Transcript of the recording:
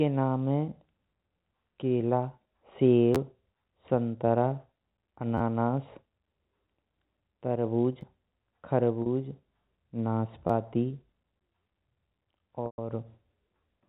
के नाम हैं केला, सेब, संतरा, अनानास, तरबूज़, करबूज़ और